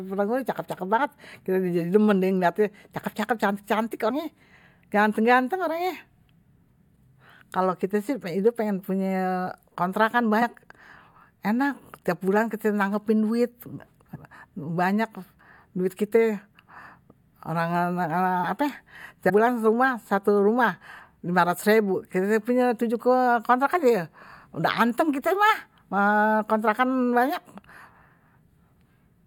pramugarinye, cakep-cakep banget. Kite jadi demen deh ngeliatnya, cakep-cakep, cantik-cantik orangnya. Ganteng-ganteng orangnya. Kalau kite sih, udah pengen punya kontra kan banyak. Enak, setiap bulan kite nanggepin duit, banyak duit kite. Orang-orang, setiap bulan satu rumah, lima ratus ribu. Kite punya tujuh kontrak aja. Udah anteng kite. punya kontrakan banyak.